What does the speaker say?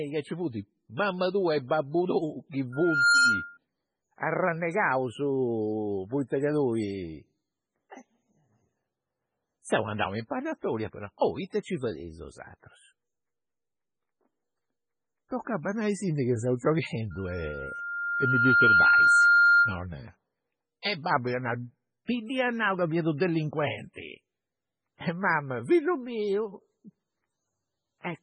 ca nci fun mama tua e babbu tuu chi funt arrennegaus poita ca tui. Seu andau in parlatoriu e ddis apu nau, oh ita nci fadeis 'osatrus. Tocai bandaisindi ca seu gioghendu e mi disturbais. E babbu ia nau, ti ddia nau ca fiat u' delinquenti. E mama, fillu miu. E